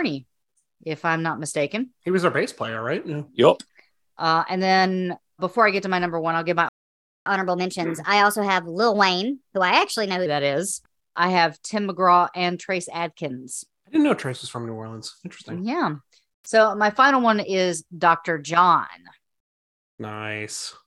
Journey, if I'm not mistaken. He was their bass player, right? Yeah. Yep. Uh, and then before I get to my number one, I'll give my honorable mentions. Mm. I also have Lil Wayne, who I actually know who that is. I have Tim McGraw and Trace Adkins. I didn't know Trace was from New Orleans. Interesting. Yeah. So my final one is Dr. John, Nice.